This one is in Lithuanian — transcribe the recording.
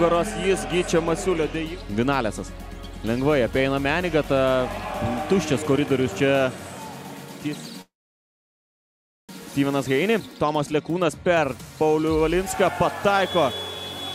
nugaros jis, gyčia Masiulio dėjį. Vinalėsas lengvai apeina Menigą, ta tuščias koridorius čia Stevenas Heini. Tomas Lekūnas per Paulių Valinską pataiko